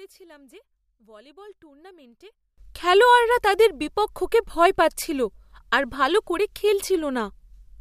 করেছিলাম যে ভলিবল টুর্নামেন্টে খেলোয়াড়রা তাদের বিপক্ষকে ভয় পাচ্ছিল আর ভাল করে খেলছিল না।